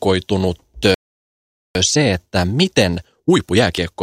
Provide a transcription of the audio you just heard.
valikoitunut se, että miten huippujääkiekkoilijasta